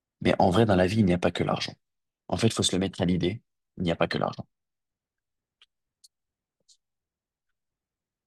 mais en vrai, dans la vie, il n'y a pas que l'argent. En fait, il faut se le mettre à l'idée, il n'y a pas que l'argent.